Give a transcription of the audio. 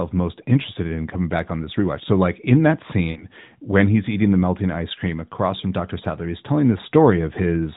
most interested in coming back on this rewatch. So, like, in that scene when he's eating the melting ice cream across from Dr. Sattler, he's telling the story of his,